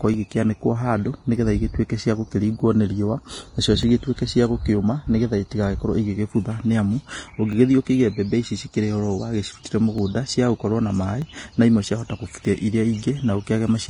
igĩkĩanĩkwo handũ, nĩ getha igĩtuĩke cia gũkĩringwo ni riũa, nacio cigĩtuĩke cia gũkĩũma, ni getha itigagĩkorwo igĩgĩbutha, nĩamu ungĩgĩthiĩ ũkĩige mbembe ici cikĩrĩ oro ũũ wagĩcirutire mũgũnda, ciaga gũkorwo na maaĩ, na imwe ciahota gũbuthia iria ingĩ, na ũkĩage maciaro